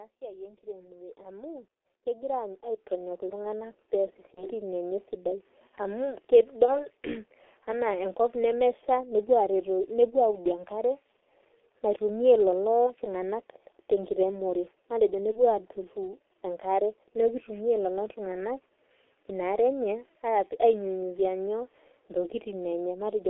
enasia enkiremore amu kegira aitonyuak ltunganak amu tena enchan nemesha nepuo audu enkare naitumia lolo tunganak tenkiremore neaku kitumia lolotunganak inaare enye aitook ntokitin enye